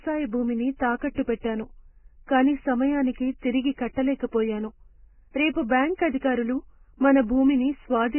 వ్యవసాయ భూమిని తాకట్టు పెట్టాను, కానీ సమయానికి తిరిగి కట్టలేకపోయాను. రేపు బ్యాంకు అధికారులు మన భూమిని స్వాధీనం